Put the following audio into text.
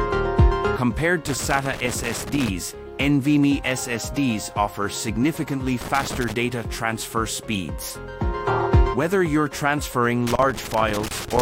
Compared to SATA SSDs, NVMe SSDs offer significantly faster data transfer speeds. Whether you're transferring large files or